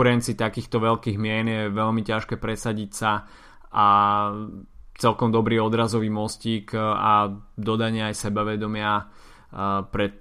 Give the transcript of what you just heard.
konkurencii takýchto veľkých mien je veľmi ťažké presadiť sa a celkom dobrý odrazový mostík a dodanie aj sebavedomia e, pred